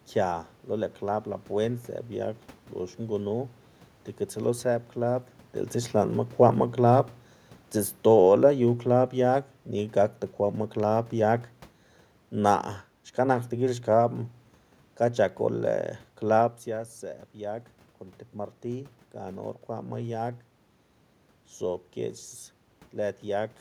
kia lo lëꞌ klab laboen sdzeꞌb yag, loxna gunu tika tselo sëꞌb klab diꞌltsa xlaꞌnma kwaꞌma klab dziꞌdzdoꞌla yu klab yag nika gakda kwaꞌma klab yag. Naꞌ xka nak degilxkab xka c̲h̲ak or lëꞌ klab sia sdzëꞌb ya kon tib martiy gana or kwama yag zob geꞌc̲h lëd yag.